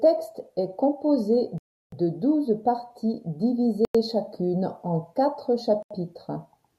texte est composé de douze parties divisées chacune en quatre chapitres.